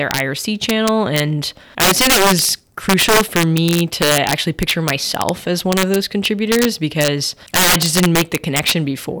their IRC channel. And I would say that was crucial for me to actually picture myself as one of those contributors because, and I just didn't make the connection before.